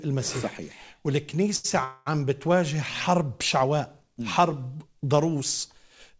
المسيح صحيح والكنيسه عم بتواجه حرب شعواء حرب ضروس آه، عنيفه